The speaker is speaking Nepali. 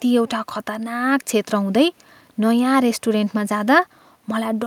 एउटा खतरनाक क्षेत्र हुँदै नयाँ रेस्टुरेन्टमा जाँदा मलाई